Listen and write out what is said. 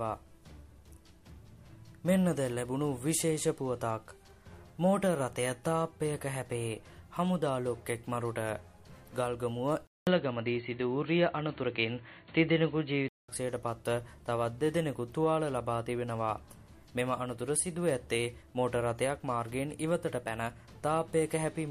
මෙන්න ද ලැබුණු විශේෂ පුවතක්. මෝටර් රථය තාප්පයක හැපේ හමුදා ලොක්කෙක් මරුට. ගල්ගමුව ඉහළගමදී සිදු ඌරිය අනතුරකින් තිදෙනෙකු ජීවිතක්ෂයට පත්ව තවත් දෙදෙනෙකු තුවාල ලබා තිබෙනවා. මෙම අනතුර සිදුව ඇත්තේ මෝටරථයක් මාර්ගයෙන් ඉවතට පැන තාපයක හැපීමෙන්